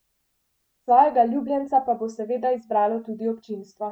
Svojega ljubljenca pa bo seveda izbralo tudi občinstvo.